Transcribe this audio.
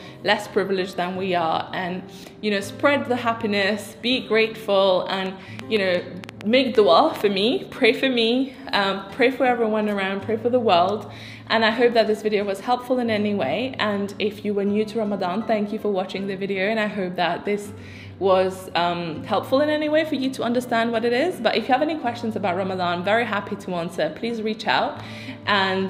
less privileged than we are and you know spread the happiness be grateful and you know make dua for me, pray for me, um, pray for everyone around, pray for the world. And I hope that this video was helpful in any way. And if you were new to Ramadan, thank you for watching the video. And I hope that this was um, helpful in any way for you to understand what it is. But if you have any questions about Ramadan, I'm very happy to answer. Please reach out and